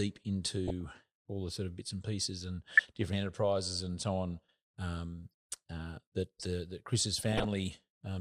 deep into all the sort of bits and pieces and different enterprises and so on um, uh, that that Chris's family um,